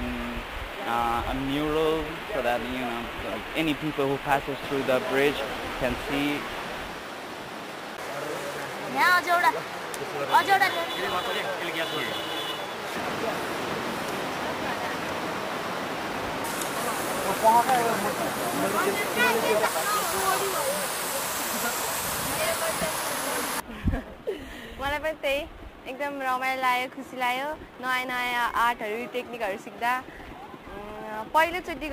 doing a mural so that you know like any people who passes through the bridge can see. यहाँ अझ एउटा अझ एउटा मलाई पनि त्यही एकदम रमाइलो लाग्यो खुसी लाग्यो नयाँ नयाँ आर्टहरू टेक्निकहरू सिक्दा पहिलोचोटि